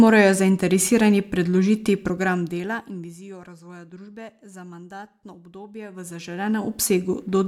morajo zainteresirani predložiti program dela in vizijo razvoja družbe za mandatno obdobje v zaželenem obsegu do